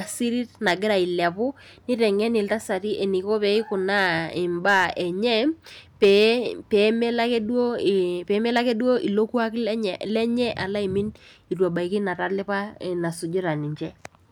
sirit nagira ailepu neiteng'eni iltasati eneiko peikunaa imbaa enye pee pemelo akeduo ilo kuak lenye, lenye alo aimin etu ebaiki ina talipa enasujita ninche.